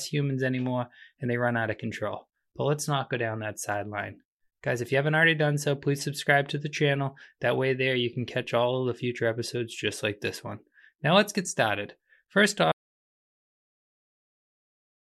humans anymore and they run out of control. But let's not go down that sideline. Guys, if you haven't already done so, please subscribe to the channel. That way, there you can catch all of the future episodes just like this one. Now, let's get started. First off,